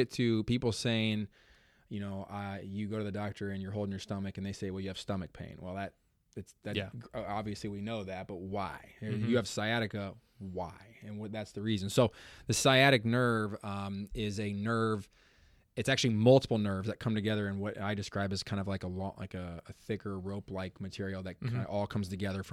it to people saying, you know, uh, you go to the doctor and you're holding your stomach, and they say, well, you have stomach pain. Well, that that's that. Yeah. Obviously, we know that, but why? Mm-hmm. You have sciatica. Why? And what, that's the reason. So the sciatic nerve um, is a nerve. It's actually multiple nerves that come together in what I describe as kind of like a long, like a, a thicker rope-like material that mm-hmm. all comes together from